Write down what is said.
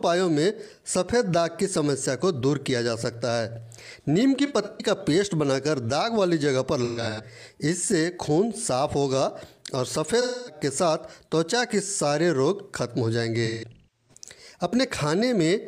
उपायों में सफ़ेद दाग की समस्या को दूर किया जा सकता है नीम की पत्ती का पेस्ट बनाकर दाग वाली जगह पर लगाएं। इससे खून साफ होगा और सफ़ेद के साथ त्वचा के सारे रोग खत्म हो जाएंगे अपने खाने में